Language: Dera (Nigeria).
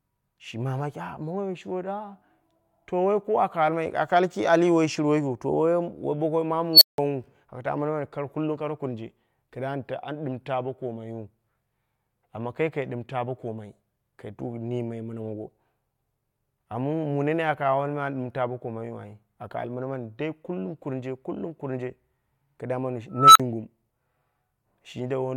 Shimi an ɓalmai ah to woi puro aka alma ki alii woi shurwo yikiu aka ta wai mɨna mani kullum kara kuringe kɨdda an dɨm taa bo komaiyu, amma kai kai ɗim taa bo komai kai do niimai mɨna mongo amma mu nenea dai wani ɗɨm taa bo komaiyu dai aka al mɨna mama, ni dai kara kurinje kullum kurinje kullum kurinje kidda yungum shi jinda wonduwoi